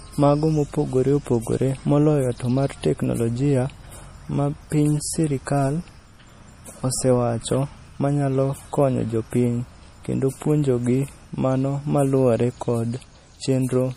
mago mopogore opogore. Moloyo to mar teknolojia ma piny sirikal osewacho manyalo konyo jopiny kendo puonjogi mano maluwore kod chenro